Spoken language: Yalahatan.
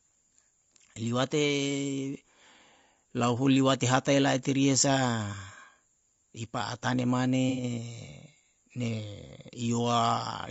liwate lau huliwate hata elae terie sa i pa'atane mane ne iyowa